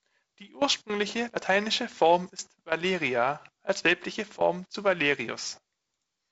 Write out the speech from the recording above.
Die ursprüngliche lateinische Form ist Valeria, als weibliche Form zu Valerius.